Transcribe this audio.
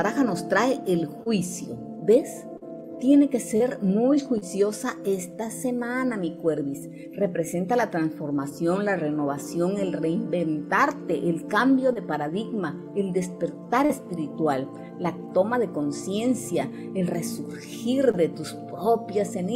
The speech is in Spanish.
baraja nos trae el juicio, ¿ves? Tiene que ser muy juiciosa esta semana, mi cuervis. Representa la transformación, la renovación, el reinventarte, el cambio de paradigma, el despertar espiritual, la toma de conciencia, el resurgir de tus propias